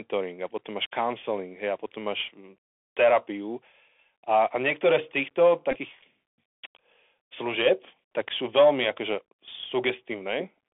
mentoring a potom máš counseling hej, a potom máš hm, terapiu. A, a niektoré z týchto takých služieb, tak sú veľmi akože sugestívne,